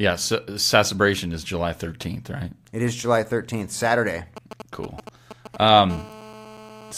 Yeah, so celebration is July thirteenth, right? It is July thirteenth, Saturday. Cool. Um,